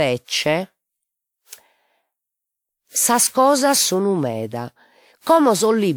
invece sas cosas sun meda, como sos